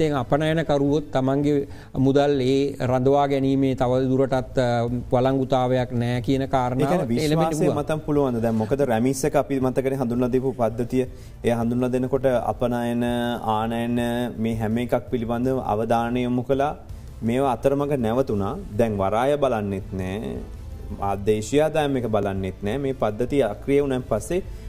අපනයනකරුවොත් තමන්ගේ මුදල් ඒ රඳවා ගැනීමේ තව දුරටත් වලංගුතාවයක් නෑ කියන කාරණ මතම් පුළුවන් දැ මොකද රැමිස්ස අපි මතකන හඳුන්ලදපු පද්ධතිය එය හඳුන්ල දෙනකොට අපනයන ආනයන මේ හැම එකක් පිළිබඳව අවධානය යොමු කලා මේ අතරමඟ නැවතුනා දැන් වරාය බලන්නෙත් නෑ අදේශයාදායම එක බලන්නෙත් නෑ මේ පද්ධති අක්‍රිය වනන් පස්සේ